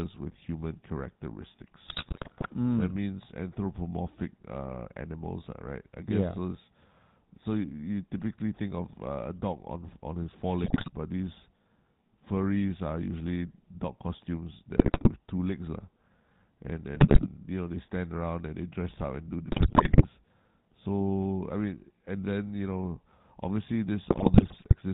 with human characteristics. Mm. That means anthropomorphic uh, animals, uh, right? I guess yeah. so. It's, so you typically think of uh, a dog on on his four legs, but these furries are usually dog costumes that with two legs, lah. And and and you know they stand around and they dress up and do different things. So I mean, and then you know, obviously this all this exists